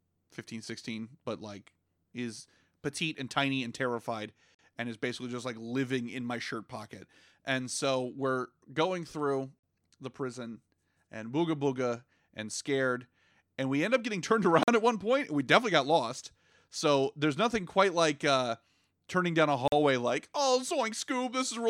15, 16, but like is petite and tiny and terrified and is basically just like living in my shirt pocket. And so we're going through the prison and booga booga and scared. And we end up getting turned around at one point. We definitely got lost. So there's nothing quite like uh, turning down a hallway like, oh, Zoink Scoob, this is real